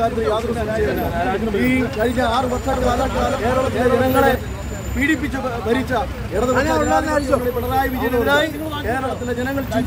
കാര്യത്തിൽ യാതൊരു ഈ കഴിഞ്ഞ ആറു വർഷക്കാലം കേരളത്തിലെ ജനങ്ങളെ പീഡിപ്പിച്ച് ഭരിച്ച പിണറായി വിജയനെതിരായി കേരളത്തിലെ ജനങ്ങൾ